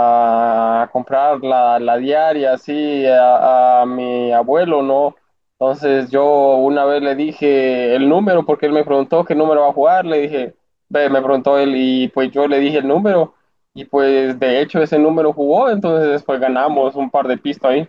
a comprar la, la diaria así a, a mi abuelo, ¿no? Entonces yo una vez le dije el número porque él me preguntó qué número va a jugar, le dije, ve, me preguntó él y pues yo le dije el número y pues de hecho ese número jugó, entonces pues ganamos un par de pistas ahí.